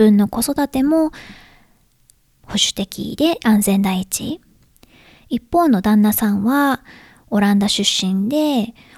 分の子育ても保守的で安全第一。一方の旦那さんはオランダ出身で、